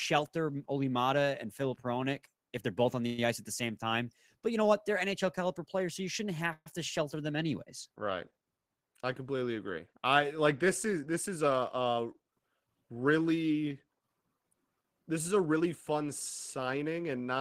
shelter Olli Maatta and Filip Hronek if they're both on the ice at the same time. But you know what? They're NHL caliber players, so you shouldn't have to shelter them anyways. Right. I completely agree. I like this is this is a, a really this is a really fun signing and not